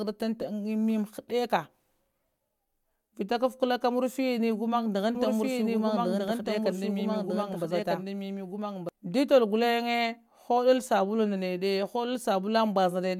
da tannha an emmi haɗek a vita ƙaffkallaka ta murufiyini gu maƙƙan dahanta an marrufi gumaka ndahanta haɗeka da emmi gu makka mbazata detol gullen huddowol sabulu ndanede huddulow sabula ndanede